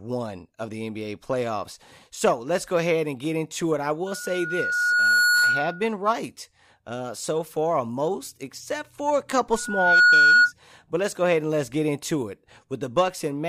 one of the NBA playoffs. So, let's go ahead and get into it. I will say this uh, I have been right uh, so far on most, except for a couple small things. But let's go ahead and let's get into it with the Bucks and